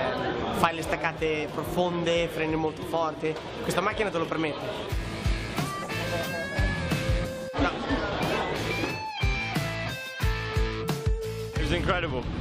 eh, fai le staccate profonde, freni molto forte, questa macchina te lo permette. It was incredible,